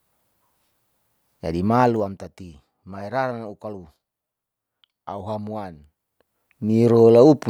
jadi malua amtati mai raran ukalo a'u hamwan nireola